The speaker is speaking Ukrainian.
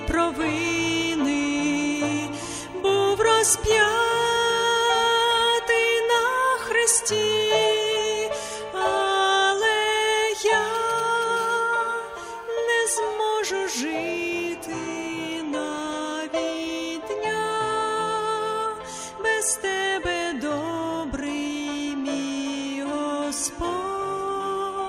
провини, був розп'ятий на хресті. Господь,